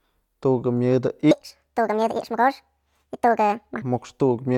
tu'ukë myëdë i'ix, tu'ukë myëdë i'ix mokoxkë y tu'ukë majk mox tu'uk